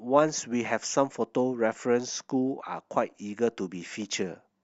once we have some photo references school are quite eager to be featured